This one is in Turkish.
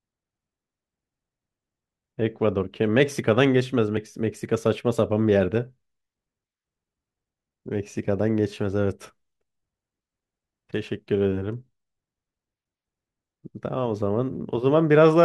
Ekvador. Ke- Meksika'dan geçmez. Meks- Meksika saçma sapan bir yerde. Meksika'dan geçmez evet. Teşekkür ederim. Tamam o zaman. O zaman biraz daha